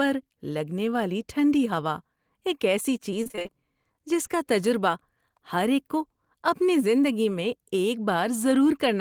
پر لگنے والی ٹھنڈی ہوا ایک ایسی چیز ہے جس کا تجربہ ہر ایک کو اپنی زندگی میں ایک بار ضرور کرنا